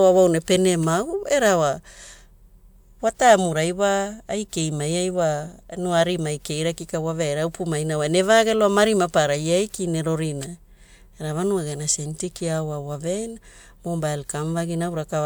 wau ne pene mau, era wa wataimurai wa ai keimaiai wa no arimai keira kika waveaira upumaina wa ene vageloa mari maparara ie aiki ne rorinai. Na vanuga gena senti kia wa waveaina, mobile kamuvagi ne au rakavara